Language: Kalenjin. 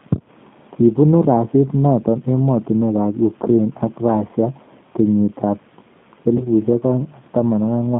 Kibunu rasit noton emotunwek ab Ukraine ak Rusia ngeyiit ab 2014.